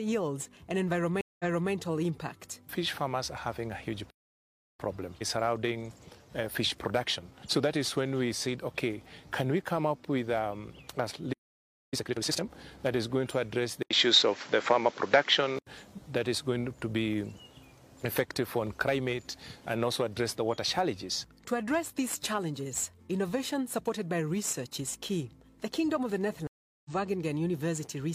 yields, and environmental impact. Fish farmers are having a huge problem surrounding uh, fish production. So that is when we said, okay, can we come up with um, a least regulatory system that is going to address the issues of the farmer production, that is going to be effective on climate and also address the water challenges. To address these challenges, innovation supported by research is key. The Kingdom of the Netherlands Wageningen University